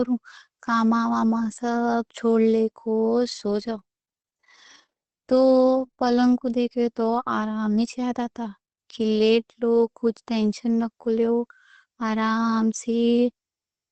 کروں۔ کاما واما سب چھوڑ لے کو سو جاؤ۔ پلنگ کو دیکھے تو آرام چاہتا، کی لیٹ لو، کچھ ٹینشن نکو لے ہو، آرام سے